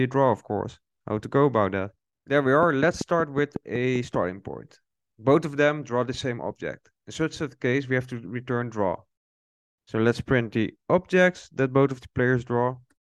a draw, of course. How to go about that? There we are. Let's start with a starting point. Both of them draw the same object. In such a case, we have to return draw. So let's print the objects that both of the players draw.